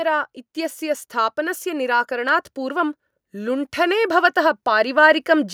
इत्यस्य स्थापनस्य निराकरणात् पूर्वं, लुण्ठने भवतः पारिवारिकं